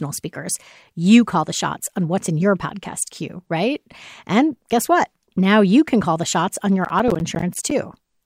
speakers, you call the shots on what's in your podcast queue, right? And guess what? Now you can call the shots on your auto insurance too.